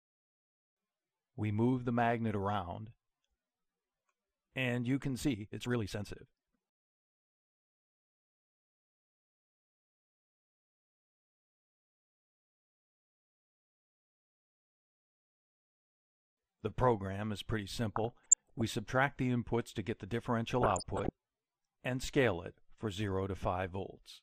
We move the magnet around and you can see it's really sensitive. The program is pretty simple. We subtract the inputs to get the differential output and scale it for 0 to 5 volts.